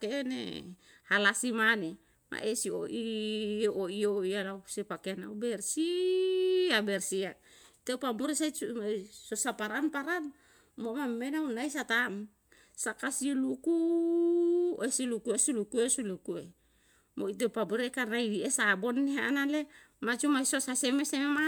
ne halasi mane nae si oiyo oiyo oiyo lau su pake nau bersih ya bersih ya, itau pamuri tuwei susah paran paran mo ammena mo nai sa tam, saka siulukue siulukue, siulukue, mo ite pabore karna ili'e sabon he ana le mai cuma so sa seme seme